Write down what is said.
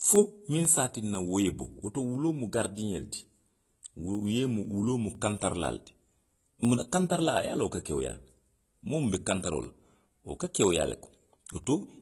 fo miŋ se a tinna wo ye bo. Woto wuloo mu garijiňee le ti, wuloo mu kantarilaa le ti. Muna kantarilaa ye a loŋ wo ka kewuyaa le, moo miŋ be kantaroo la. wo ka kewuyaa le ko, woto,